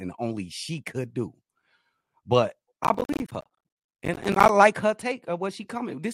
and only she could do. But I believe her. And and I like her take of what she coming. This